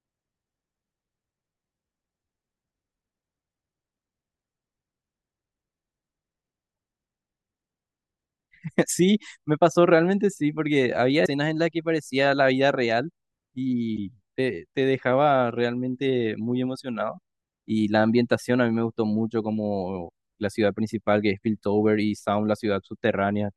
Sí, me pasó realmente sí, porque había escenas en las que parecía la vida real y te, te dejaba realmente muy emocionado. Y la ambientación a mí me gustó mucho, como la ciudad principal que es Piltover y Sound, la ciudad subterránea.